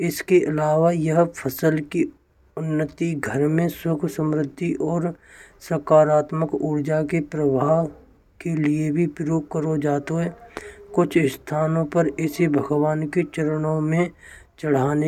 इसके अलावा यह फसल की उन्नति घर में सुख समृद्धि और सकारात्मक ऊर्जा के प्रभाव के लिए भी प्रयोग करो जात है। कुछ स्थानों पर इसे भगवान के चरणों में चढ़ाने